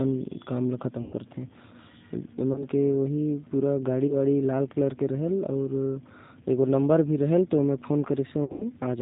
ओमन आथे अउ आग भुजहाथे।